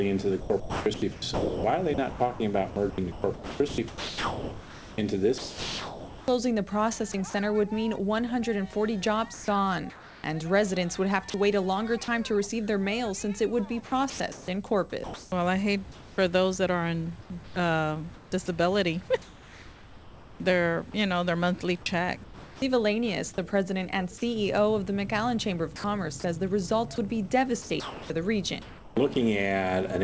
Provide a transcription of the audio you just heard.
into the Corpus Christi facility. Why are they not talking about merging the Corpus Christi facility into this facility? Closing the processing center would mean 140 jobs gone, and residents would have to wait a longer time to receive their mail since it would be processed in Corpus. Well, I hate for those that are in uh, disability. their, you know, their monthly check. Steve Ahlenius, the president and CEO of the McAllen Chamber of Commerce, says the results would be devastating to the region looking at an